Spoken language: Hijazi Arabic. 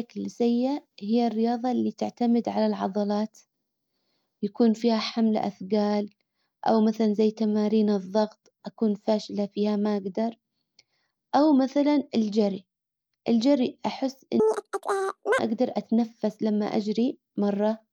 بشكل سئ هي الرياضة اللي تعتمد على العضلات يكون فيها حمل اثجال او مثلا زي تمارين الضغط اكون فاشلة فيها ما اجدر او مثلا الجرى الجري احس اني مااقدر اتنفس لما اجري مرة